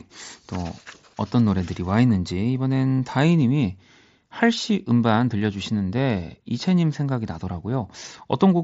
또 어떤 노래들이 와 있는지 이번엔 다희님이 할시 음반 들려주시는데 이채님 생각이 나더라고요. 어떤